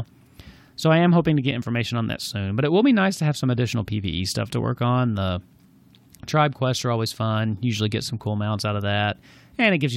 So I am hoping to get information on that soon. But it will be nice to have some additional PVE stuff to work on. The Tribe quests are always fun. Usually get some cool mounts out of that. And it gives you